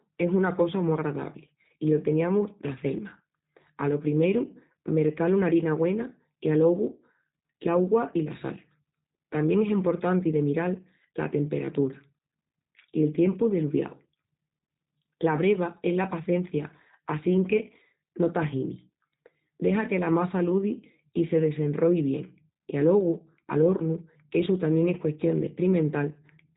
es una cosa mu agradabli i lo teniamus de hazel más. Alo primeru mercal una harina güena i alogu l'augua i la sal. Tamién es emportanti de miral la temperatura i el tiempu de ludiau. La breva es la pacencia assinque no t'aginis! Dexa que la massa ludi i se desenroi bien. I alogu al hornu qu'essu tamién es custión d'esprimental